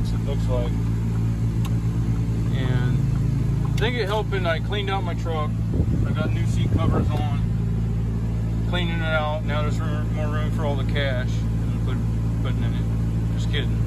it looks like think it helped and I cleaned out my truck. I got new seat covers on, cleaning it out. Now there's room, more room for all the cash and put, putting in it. Just kidding.